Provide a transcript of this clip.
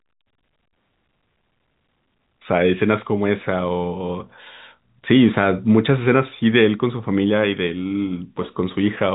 O sea, escenas como esa o... Sí, o sea, muchas escenas así de él con su familia y de él pues con su hija